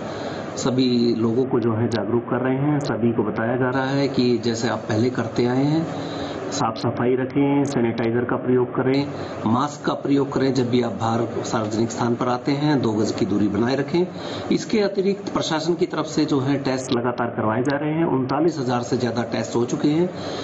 सभी लोगों को जो है जागरूक कर रहे हैं सभी को बताया जा रहा है कि जैसे आप पहले करते आए हैं साफ सफाई रखें सैनिटाइजर का प्रयोग करें मास्क का प्रयोग करें जब भी आप बाहर सार्वजनिक स्थान पर आते हैं दो गज की दूरी बनाए रखें इसके अतिरिक्त प्रशासन की तरफ से जो है टेस्ट लगातार करवाए जा रहे हैं उनतालीस हजार से ज़्यादा टेस्ट हो चुके हैं